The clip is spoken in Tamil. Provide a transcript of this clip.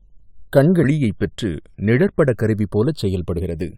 கண்கள்ஒளியைப் பெற்று நிழற்படக் கருவி போலச் செயல்படுகிறது.